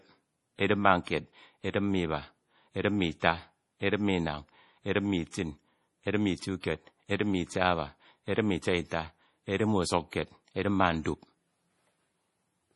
edip, edip, ma naied, dip ma iba esip ma ita edip ma inañ edip ma itin, edip maituikied, edip ma itiaba, edip ma itiaita, edip ma usukkied, edip ma nd up.